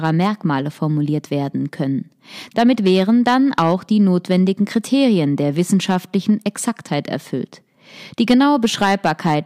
Merkmale formuliert werden können. Damit wären dann auch die notwendigen Kriterien der wissenschaftlichen Exaktheit erfüllt. Die genaue Beschreibbarkeit